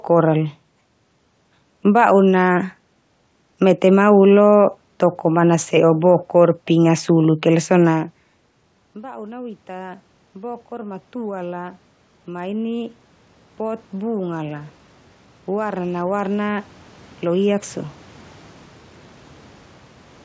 al. Ba'un na mete ma au lo toko manase'o bokor pinga suluk ia la so na ba'un na awita bokor matua la ma ini pot bunga la, warna na warna loiak so.